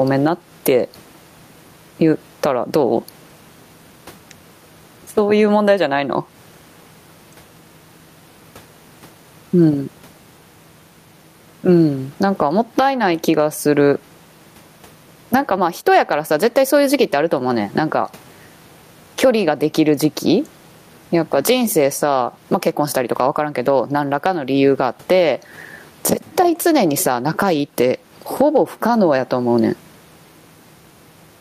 めんなって言ったらどうそういう問題じゃないのうん。うん。なんかもったいない気がする。なんかまあ人やからさ、絶対そういう時期ってあると思うねなんか距離ができる時期。やっぱ人生さ、まあ、結婚したりとか分からんけど、何らかの理由があって、絶対常にさ、仲いいってほぼ不可能やと思うねん。